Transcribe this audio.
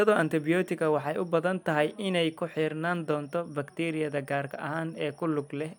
antibiyootiga waxay u badan tahay inay ku xirnaan doonto bakteeriyada gaarka ah ee ku lug leh.